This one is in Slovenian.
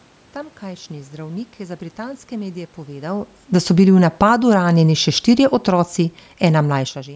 Tamkajšnji zdravnik je za britanske medije povedal, da so bili v napadu ranjeni še štirje otroci, ena mlajša